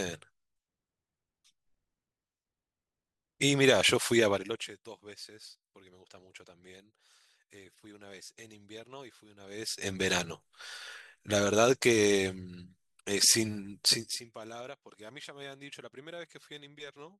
Y mira, yo fui a Bariloche dos veces, porque me gusta mucho también. Eh, fui una vez en invierno y fui una vez en verano. La verdad que mm, eh, sin, sin, sin palabras, porque a mí ya me habían dicho, la primera vez que fui en invierno,